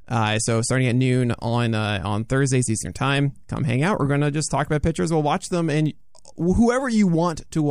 Uh, so starting at noon on uh, on Thursdays Eastern time, come hang out. We're gonna just talk about pitchers. We'll watch them, and whoever you want to